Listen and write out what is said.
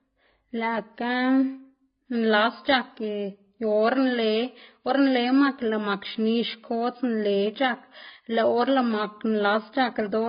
lëꞌkga nlas c̲h̲ak yu or nle, or nle mak lëꞌ mak xni xkodz nle c̲h̲ak lëꞌ or lëꞌ mak nlas c̲h̲ak ldoꞌna